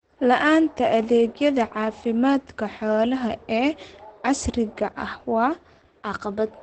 La'aanta adeegyada caafimaadka xoolaha ee casriga ah waa caqabad.